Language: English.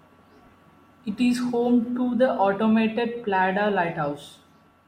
It is home to the automated Pladda Lighthouse.